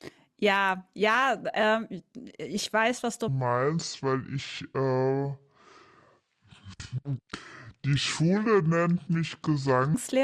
Ja, ja, ähm, ich weiß, was du meinst, weil ich, äh, die Schule nennt mich Gesangslehrerin,